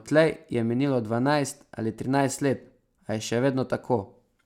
Odtlej je minilo dvanajst ali trinajst let, a je še vedno tako.